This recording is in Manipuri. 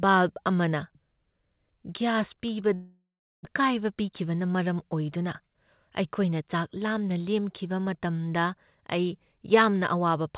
ꯚꯦꯜꯚ ꯑꯃꯅ ꯒ꯭ꯌꯥꯁ ꯄꯤꯕꯗ ꯑꯀꯥꯏꯕ ꯄꯤꯈꯤꯕꯅ ꯃꯔꯝ ꯑꯣꯏꯗꯨꯅ ꯑꯩꯈꯣꯏꯅ ꯆꯥꯛ ꯂꯥꯝꯅ ꯂꯦꯟꯈꯤꯕ ꯃꯇꯝꯗ ꯑꯩ ꯌꯥꯝꯅ ꯑꯋꯥꯕ